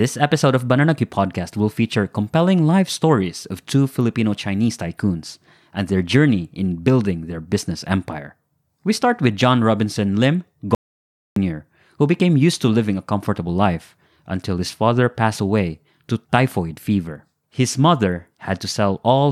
this episode of Bananaki Podcast will feature compelling life stories of two Filipino Chinese tycoons and their journey in building their business empire. We start with John Robinson Lim Jr., who became used to living a comfortable life until his father passed away to typhoid fever. His mother had to sell all